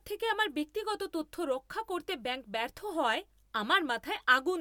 থেকে আমার ব্যক্তিগত তথ্য রক্ষা করতে ব্যাঙ্ক ব্যর্থ হওয়ায় আমার মাথায় আগুন